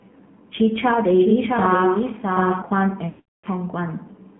Checha Davies Sai Hua Kuan and Choon Guan